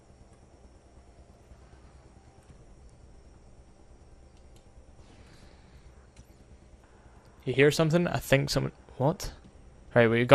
You hear something? I think someone... What? Right, we